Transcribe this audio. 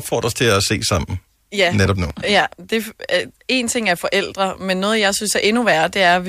opfordres til at se sammen. Ja. Netop nu. Ja, det, øh, en ting er forældre, men noget, jeg synes er endnu værre, det er, hvis